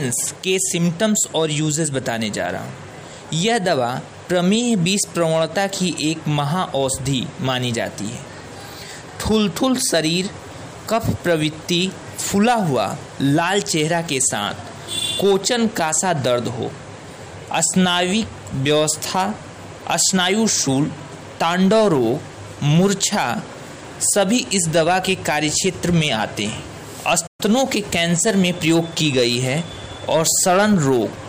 के सिम्टम्स और यूजेस बताने जा रहा हूँ यह दवा प्रमेह बीस प्रवणता की एक महा औषधि मानी जाती है थुलथुल शरीर कफ प्रवृत्ति फुला हुआ लाल चेहरा के साथ कोचन कासा दर्द हो स्नाविक व्यवस्था स्नायुशूल तांडव रोग मूर्छा सभी इस दवा के कार्यक्षेत्र में आते हैं अस्तनों के कैंसर में प्रयोग की गई है और सड़न रोग